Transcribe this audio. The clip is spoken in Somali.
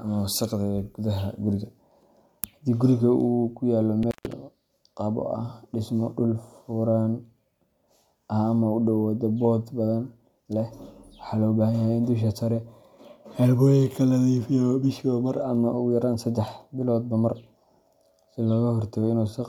ama wasakhda ee gudaha guriga. Haddii guriga uu ku yaallo qabo ah, dhismo dhul furan ah ama u dhow waddo boodh badan leh, waxaa loo baahanyahay in dusha sare ee armaajooyinka la nadiifiyo bishiiba mar ama ugu yaraan sedex biloodba mar, si looga hortago in wasakhdu